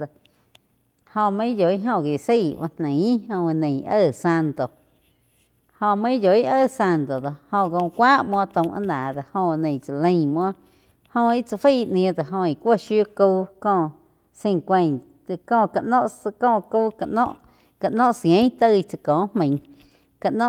doh jó main yoi góh zaí úh naí óh gié éh santo óh main yoi éh santo do jo jau cuá muo taum áh na do joh nái tsá laim muo jó íh tsá fai níh do joh íh cuo shiu caú cóh cincuenta, co ca no có vau ka nóh-ka nóh cien toi tzzá ko maig ka no